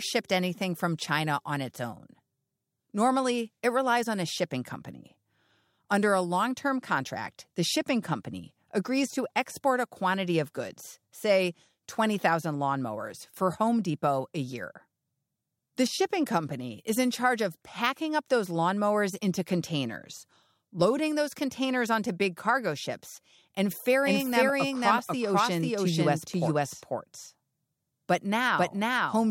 shipped anything from China on its own. Normally, it relies on a shipping company. Under a long term contract, the shipping company agrees to export a quantity of goods, say 20,000 lawnmowers, for Home Depot a year. The shipping company is in charge of packing up those lawnmowers into containers, loading those containers onto big cargo ships, and ferrying them across the ocean to U.S. ports. But now, Home